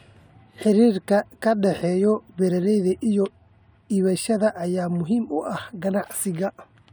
Xiriirka ka dhexeeya beeralayda iyo iibsadayaasha ayaa muhiim u ah ganacsiga.